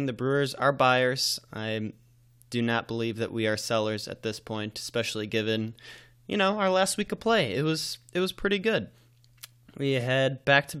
the Brewers are buyers. I'm do not believe that we are sellers at this point, especially given, you know, our last week of play. It was it was pretty good. We had back-to-back